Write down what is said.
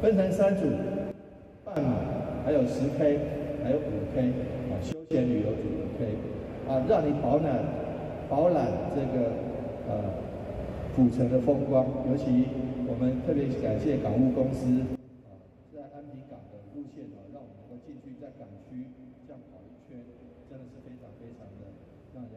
分成三组，半马，还有十 K，还有五 K，啊休闲旅游组五 k 啊让你饱览饱览这个呃。古城的风光，尤其我们特别感谢港务公司啊，在安平港的路线啊，让我们能够进去在港区这样跑一圈，真的是非常非常的让人